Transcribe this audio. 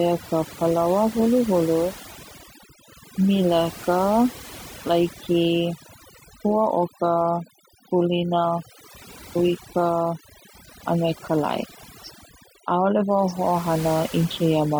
ia ka palaoa huluhulu, mileka, laiki, hua oka, kulina, huika, a me ka lai, 'a'ole wau ho'ohana i keia mau